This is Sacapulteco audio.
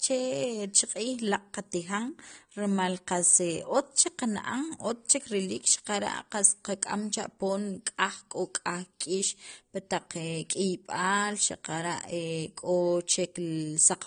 chech q'iij laaq' qatijan rimal qas otz chek qana'an otz chek riliik, qas qak'am cha poon k'aj, k'o k'aj kik'iyix pi taq k'iyb'al xaqara' k'o chek li